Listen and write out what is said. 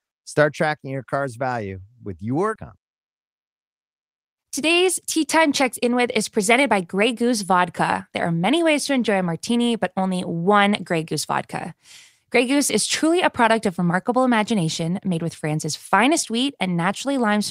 Start tracking your car's value with your Today's Tea Time Checks In With is presented by Grey Goose Vodka. There are many ways to enjoy a martini, but only one Grey Goose Vodka. Grey Goose is truly a product of remarkable imagination, made with France's finest wheat and naturally limestone